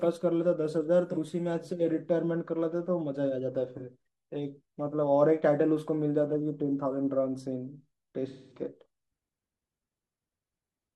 touch कर लेता दस हजार तो उसी मैच से रिटायरमेंट कर लेता तो मजा ही आ जाता फिर एक मतलब और एक टाइटल उसको मिल जाता कि ten thousand run in test cricket